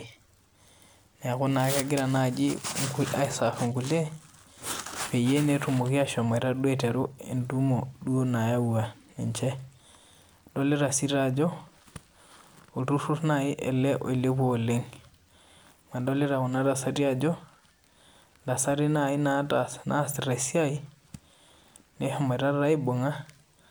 shai neeku kegira naaji iseerve nkulie peeyie etumoki ashomo aiteru entumo nayawua naaduo adolita sii ajo olturur ele oilepua oleng adolita Kuna tasati Ajo ntasati naasita esiai nehomoite aibung'a